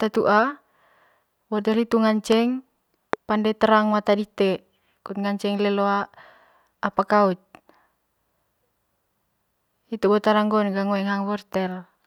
tuua wortel hitu ngaceng pande terang mata dite kut ngaceng lelo apa kaut hitu bon tara ngoon ga ngoeng hang wortel